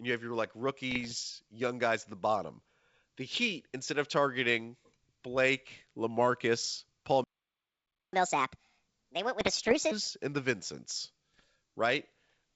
and you have your like rookies, young guys at the bottom. The Heat, instead of targeting Blake, LaMarcus, Paul Millsap, they went with the Struses and the Vincents, right?